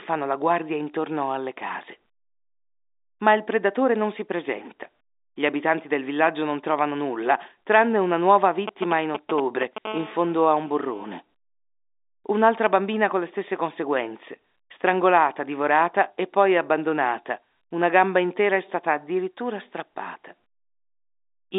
fanno la guardia intorno alle case. Ma il predatore non si presenta. Gli abitanti del villaggio non trovano nulla, tranne una nuova vittima in ottobre, in fondo a un burrone. Un'altra bambina con le stesse conseguenze, strangolata, divorata e poi abbandonata. Una gamba intera è stata addirittura strappata.